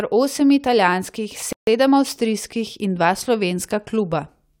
osem italijanskih, sedem avstrijskih in dva slovenska kluba.